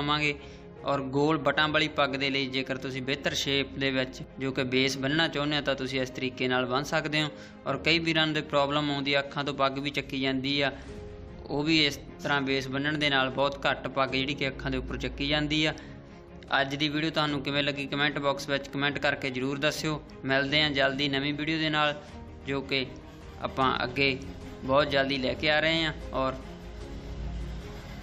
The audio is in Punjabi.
ਪਾਵਾਂਗੇ ਔਰ ਗੋਲ ਬਟਾਂ ਵਾਲੀ ਪੱਗ ਦੇ ਲਈ ਜੇਕਰ ਤੁਸੀਂ ਬਿਹਤਰ ਸ਼ੇਪ ਦੇ ਵਿੱਚ ਜੋ ਕਿ ਬੇਸ ਬੰਨਣਾ ਚਾਹੁੰਦੇ ਹੋ ਤਾਂ ਤੁਸੀਂ ਇਸ ਤਰੀਕੇ ਨਾਲ ਬੰਨ ਸਕਦੇ ਹੋ ਔਰ ਕਈ ਵੀਰਾਂ ਦੇ ਪ੍ਰੋਬਲਮ ਆਉਂਦੀ ਅੱਖਾਂ ਤੋਂ ਪੱਗ ਵੀ ਚੱਕੀ ਜਾਂਦੀ ਆ ਉਹ ਵੀ ਇਸ ਤਰ੍ਹਾਂ ਬੇਸ ਬੰਨਣ ਦੇ ਨਾਲ ਬਹੁਤ ਘੱਟ ਪੱਗ ਜਿਹੜੀ ਕਿ ਅੱਖਾਂ ਦੇ ਉੱਪਰ ਚੱਕੀ ਜਾਂਦੀ ਆ ਅੱਜ ਦੀ ਵੀਡੀਓ ਤੁਹਾਨੂੰ ਕਿਵੇਂ ਲੱਗੀ ਕਮੈਂਟ ਬਾਕਸ ਵਿੱਚ ਕਮੈਂਟ ਕਰਕੇ ਜਰੂਰ ਦੱਸਿਓ ਮਿਲਦੇ ਆਂ ਜਲਦੀ ਨਵੀਂ ਵੀਡੀਓ ਦੇ ਨਾਲ ਜੋ ਕਿ ਆਪਾਂ ਅੱਗੇ ਬਹੁਤ ਜਲਦੀ ਲੈ ਕੇ ਆ ਰਹੇ ਆਂ ਔਰ